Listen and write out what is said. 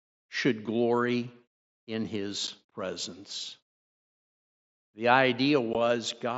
should glory in his presence. The idea was